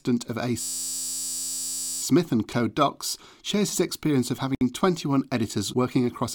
president of A. Smith & Co. Docs, shares his experience of having 21 editors working across